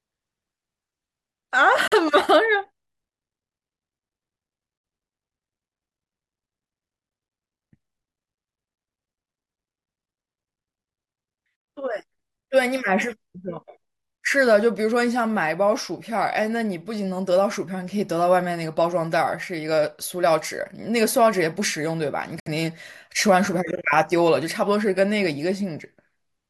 啊。对，对你买是是的，就比如说你想买一包薯片儿，哎，那你不仅能得到薯片儿，你可以得到外面那个包装袋儿，是一个塑料纸，那个塑料纸也不实用，对吧？你肯定吃完薯片儿就把它丢了，就差不多是跟那个一个性质。